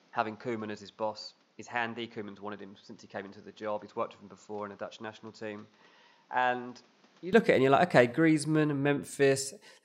having Koeman as his boss is handy. Koeman's wanted him since he came into the job. He's worked with him before in the Dutch national team, and you look at it and you're like, okay, Griezmann and Memphis